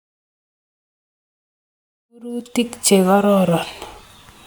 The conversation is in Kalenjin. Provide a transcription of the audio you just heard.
Kanyitet kosijei rurutik chekoraron